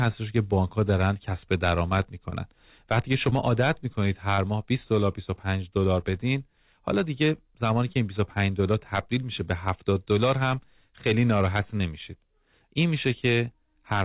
هستش که بانک ها دارن کسب درآمد میکنن وقتی که شما عادت میکنید هر ماه 20 دلار 25 دلار بدین حالا دیگه زمانی که این 25 دلار تبدیل میشه به 70 دلار هم خیلی ناراحت نمیشید این میشه که هر